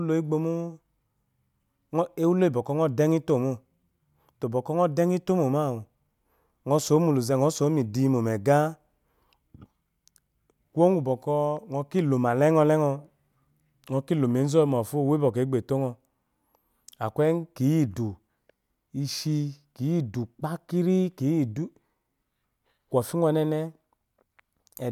igbomo, ewulo iyi bwɔkwɔ ngɔ do énghɔ itomo, togbwɔkwɔ ghɔ do engho itomo, nghɔ suwu mu lu ze, nghɔ suwu mu iduyi mo megha, kawu bwɔ nghɔ ki luma lenghɔ-lenghɔ, nghɔ ki luma enzu oyi momofo uwe egbe tonghɔ akweyi kiyi idu ishi kiyi idu kpakiri, kiyi idu kwɔfi ngwu onene